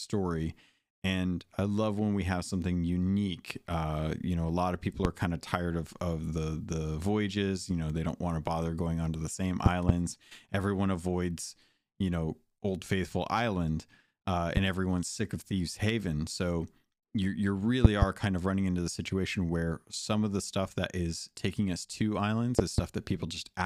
story and I love when we have something unique. Uh, you know, a lot of people are kind of tired of of the the voyages. You know, they don't want to bother going onto the same islands. Everyone avoids, you know, Old Faithful Island, uh, and everyone's sick of Thieves Haven. So you you really are kind of running into the situation where some of the stuff that is taking us to islands is stuff that people just